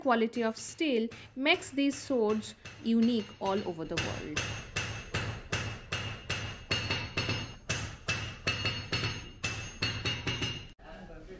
quality of steel makes these swords unique all over the world.